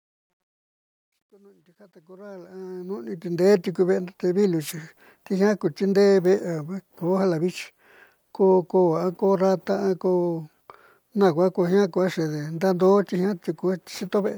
de'endeti jua xiikunuuniti jata corral a un'uniti nde'eti ku ve'endo te viluxi ti jiaa kuti ndeé ve'éndo ja vajko ja la vichi ko koo a rata a koo o naojku ko jiaa kujaku jiaa ku ja xede ndaandooti ti jiaa xito ve'e